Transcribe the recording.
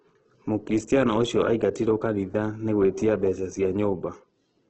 Mũkristiano ũcio aingatirwo kanitha nĩgũĩtie mbeca cia nyũmba